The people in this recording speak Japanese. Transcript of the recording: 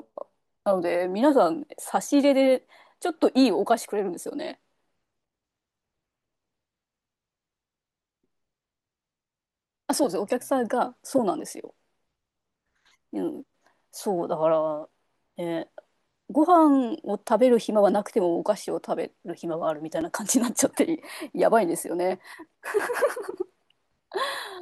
が。なので、皆さん、差し入れで、ちょっといいお菓子くれるんですよね。あ、そうです。お客さんが、そうなんですよ。うん。そう、だから、ね、ご飯を食べる暇はなくても、お菓子を食べる暇があるみたいな感じになっちゃって、やばいんですよね。